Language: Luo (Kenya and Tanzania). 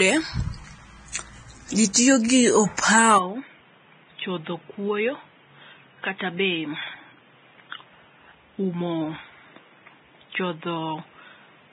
ji tiyo gi opao chodho kuoyo kata be umo, chodho